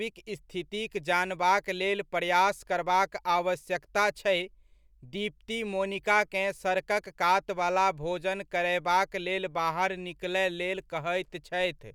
स्थितिक जानबाक लेल प्रयास करबाक आवश्यकता छै, दीप्ति मोनिकाकेँ सड़कक कातवला भोजन करयबाक लेल बाहर निकलय लेल कहैत छथि,